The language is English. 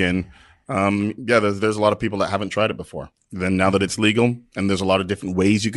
again, um, yeah, there's, there's a lot of people that haven't tried it before. Then now that it's legal and there's a lot of different ways you can